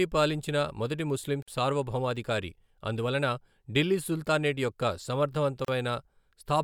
పాలించిన మొదటి ముస్లిం సార్వభౌమాధికారి, అందువలన ఢిల్లీ సుల్తానేట్ యొక్క సమర్థవంతమైన